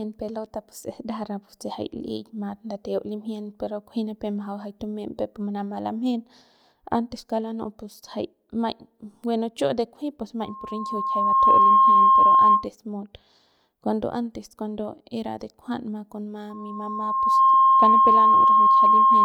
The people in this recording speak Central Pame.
pelota pus es ndajap rapu se jay li'ik mat ndateu limjien pero kunji nipep jay majau jay tumem peukpu manamat lamjen antes kauk lanu'u jay maiñ bueno chu de kunji maiñ pu rinjiuk jay batju'u limjien pero antes mut cuando antes cuando era de kunjanma kon ma mi mamá pus kauk nipep lanu'u rajuik ja limjien